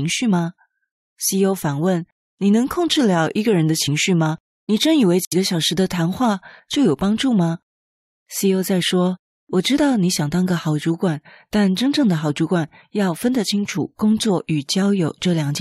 绪吗？”CEO 反问：“你能控制了一个人的情绪吗？你真以为几个小时的谈话就有帮助吗？”CEO 在说。我知道你想当个好主管，但真正的好主管要分得清楚工作与交友这两